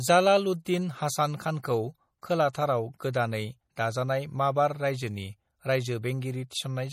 जालाल-उद-दीन हासान खानखौ खोलाथाराव गोदानै दाजानाय माबार रायजोनि रायजो-बेंगिरि थिसननाय